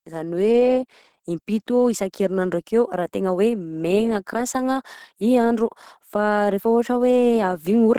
izany hoe, impito isakerinandro akeo ra tena oe megna kasagna ny andro fa ra ohatra oe avy iny ny